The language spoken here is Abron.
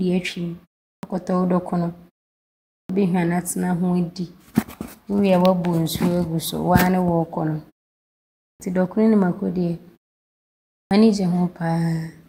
wode atwim. Woakɔtɔ wo dɔkono abɛhwane atena ho aadi. Wowie a w’abɔ nsuo agu so. Wo ara ne wɔɔkɔ no nti dɔkono ne mako deɛ, m’ani gye hoo pa ara.